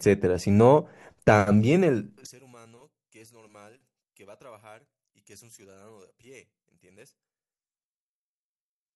etcétera, sino también el ser humano que es normal, que va a trabajar y que es un ciudadano de a pie, ¿entiendes?